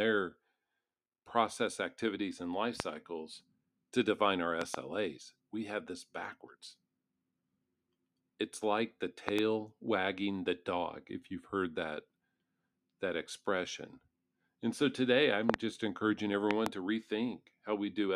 their process activities and life cycles to define our SLAs. We have this backwards it's like the tail wagging the dog if you've heard that that expression and so today i'm just encouraging everyone to rethink how we do